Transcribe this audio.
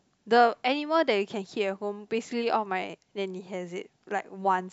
the animal that you can keep at home basically all my nanny has it like once